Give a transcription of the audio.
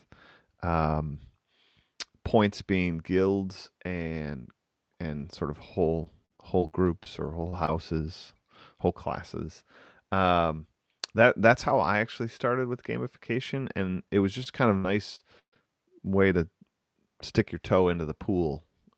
um points being guilds and and sort of whole whole groups or whole houses, whole classes. Um, that that's how I actually started with gamification, and it was just kind of nice way to stick your toe into the pool